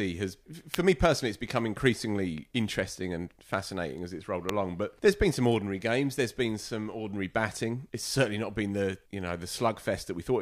has, for me personally, it's become increasingly interesting and fascinating as it's rolled along. But there's been some ordinary games. There's been some ordinary batting. It's certainly not been the you know the slugfest that we thought